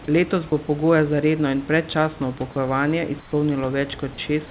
Letos bo pogoje za redno in predčasno upokojevanje izpolnilo več kot šeststo